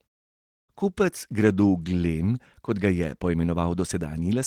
Kupec gradu Glem, kot ga je poimenoval dosedanji